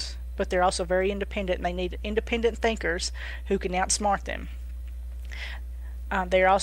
but they're also very independent and they need independent thinkers who can outsmart them. Uh, they are also